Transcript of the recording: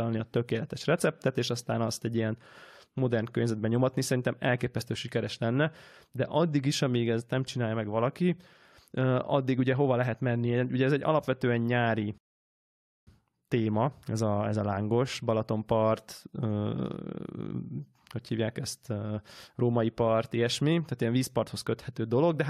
a tökéletes receptet, és aztán azt egy ilyen modern környezetben nyomatni, szerintem elképesztő sikeres lenne, de addig is, amíg ezt nem csinálja meg valaki, addig ugye hova lehet menni? Ugye ez egy alapvetően nyári téma, ez a, ez a lángos, Balatonpart, hogy hívják ezt, római part, ilyesmi, tehát ilyen vízparthoz köthető dolog, de